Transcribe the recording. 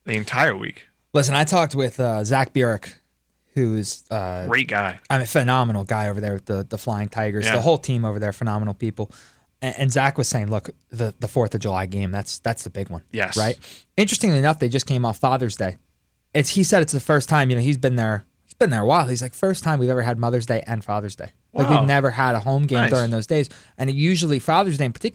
the entire week. Listen, I talked with uh, Zach Bierick, who's uh, great guy. I'm a phenomenal guy over there with the the Flying Tigers. Yeah. The whole team over there, phenomenal people. And, and Zach was saying, look, the the Fourth of July game, that's that's the big one. Yes. Right. Interestingly enough, they just came off Father's Day. It's he said it's the first time. You know, he's been there. He's been there a while. He's like first time we've ever had Mother's Day and Father's Day. Like wow. we've never had a home game nice. during those days, and it usually Father's Day in particular